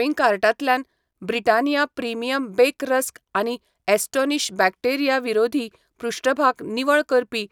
कार्टांतल्यान Britannia premium bake rusk आनी astonish bacteria विरोधी पृष्ठभाग निवळ करपी